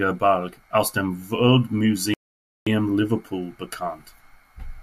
Balg aus dem World Museum Liverpool bekannt.